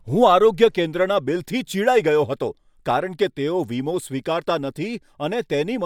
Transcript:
હું આરોગ્ય કેન્દ્રના બિલથી ચિડાઈ ગયો હતો કારણ કે તેઓ વીમો સ્વીકારતા નથી, જેની